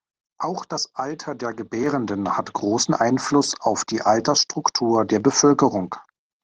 Auch das Alter der Gebärenden hat großen Einfluss auf die Altersstruktur der Bevölkerung.